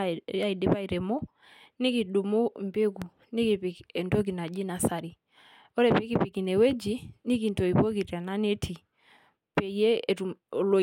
kiindip airemo nekidumu empegu nekipik entoki naji nasari, ore pee kipik ine wueji nekintoipoki tena neti peyie etum oloip